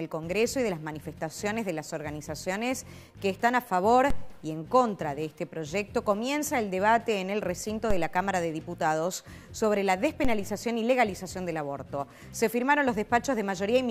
el Congreso y de las manifestaciones de las organizaciones que están a favor y en contra de este proyecto, comienza el debate en el recinto de la Cámara de Diputados sobre la despenalización y legalización del aborto. Se firmaron los despachos de mayoría y